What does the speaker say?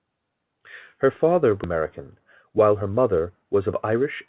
Her father was American, while her mother was of Irish